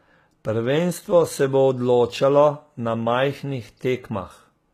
Prvenstvo se bo odločalo na majhnih tekmah.